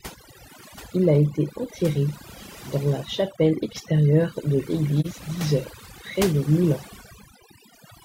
Il a été enterré dans la chapelle extérieure de l’église d'Yzeure, près de Moulins.